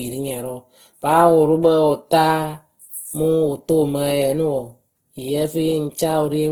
rɨ nyarʊʊ. Paa wʊrʊkpǝ wʊtaa mɨ wʊtʊʊ mɨ ǝyqqnɨ wɔɔ, yɨ yǝ́ǝ fɨ yɨ ŋ caa wɨrieŋkpǝ,